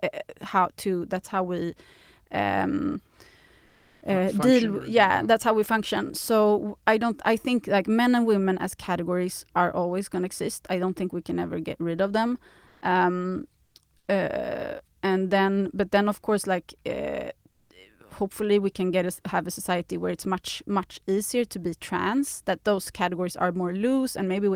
how to that's how we um, uh, deal yeah that's how we function so i don't i think like men and women as categories are always going to exist i don't think we can ever get rid of them um, uh, and then but then of course like uh, hopefully we can get a, have a society where it's much much easier to be trans that those categories are more loose and maybe we